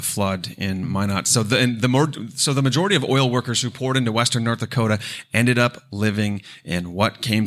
flood in Minot. So the the more so the majority of oil workers who poured into western North Dakota ended up living in what came